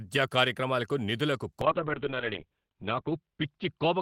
విద్యా కార్యక్రమాలకు నిధులకు కోత పెడుతున్నారని నాకు పిచ్చి కోపంగా